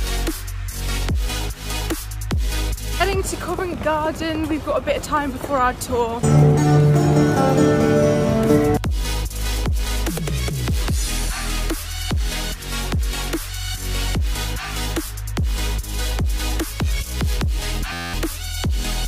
to Covent Garden. We've got a bit of time before our tour.